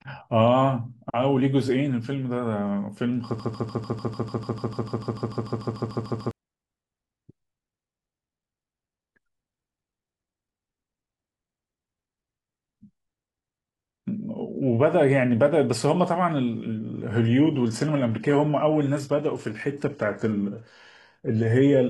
اه اه ليه جزئين الفيلم ده, ده فيلم خطير وبدأ يعني بدأ بس هم طبعا ال- ال- هوليود والسينما الأمريكية هم أول ناس بدأوا في الحتة بتاعت ال- اللي هي